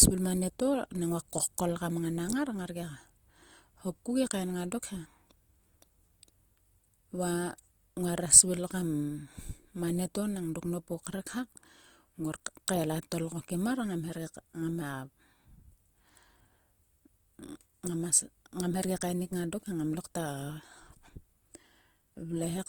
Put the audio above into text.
svil mang anieto nang nguak kokol kam mnganang ngar svilkam. ma nieto nang dok nop o krek hak. Ngor kael a tol ko kim mar. Ngam her gia ngama. ngam her gi kaenik ngang dokhe. Ngam lokta vle he